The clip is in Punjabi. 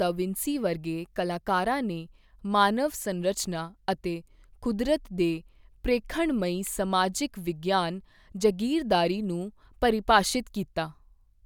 ਡਾ ਵਿੰਸੀ ਵਰਗੇ ਕਲਾਕਾਰਾਂ ਨੇ ਮਾਨਵ ਸੰਰਚਨਾ ਅਤੇ ਕੁਦਰਤ ਦੇ ਪ੍ਰੇਖਣਮਈ ਸਮਾਜਿਕ ਵਿਗਿਆਨ ਜਗੀਰਦਾਰੀ ਨੂੰ ਪਰਿਭਾਸ਼ਿਤ ਕਰੋ।